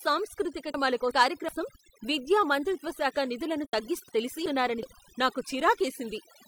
సాంస్కృతిక కార్యక్రమాల కోసం విద్యా మంత్రిత్వ శాఖ నిధులను తగ్గిస్తున్నారని తెలిసి నాకు చిరాకేసింది.